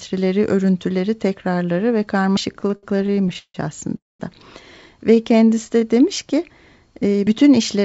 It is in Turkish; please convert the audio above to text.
simetrileri, örüntüleri, tekrarları ve karmaşıklıklarıymış aslında. Ve kendisi de demiş ki ee, bütün işlerim